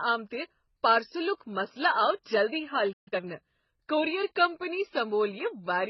آمتِہ پارسلُک مسلہٕ آو جلدٕی حل کرنہٕ۔ کورئیر کمپنی سمبول یہ واریاہ